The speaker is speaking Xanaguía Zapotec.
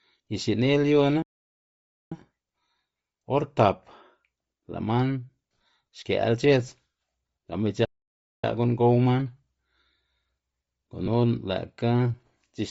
y xinilyuna or tap lë' man xkë'la c̲h̲edz gan ba ic̲h̲a' gu'n gow man, gunu lë'kga